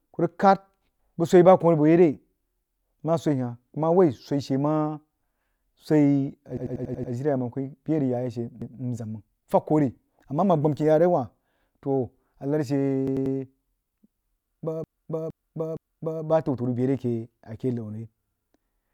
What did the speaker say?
kuh rig kah bəg swoí bah kuh bo yaí re mah swoi hat a mah woí swoí she mah swoí ajilai a dang kah yí bəa ang yal yaí she nzəmang fɛg kol ví amɛh and gban luin yɛh re wah toh alar she bah təu təu rig bie re akeh luu nəng rí